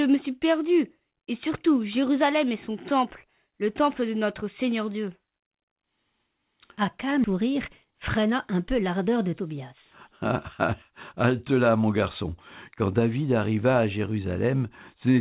me suis perdu. Et surtout, Jérusalem et son temple, le temple de notre Seigneur Dieu. Akam, sourire, freina un peu l'ardeur de Tobias. Ah, ah, halte là, mon garçon. Quand David arriva à Jérusalem, ce